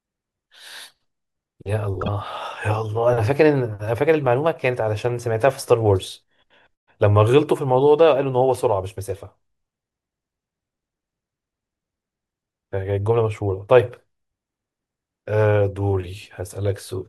يا الله يا الله انا فاكر ان انا فاكر المعلومه كانت علشان سمعتها في ستار وورز لما غلطوا في الموضوع ده قالوا ان هو سرعه مش مسافه كانت الجمله مشهوره طيب آه دوري هسالك سؤال